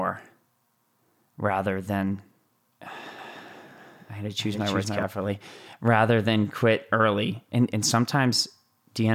rather than, I had to choose my words carefully, rather than quit early. And, and sometimes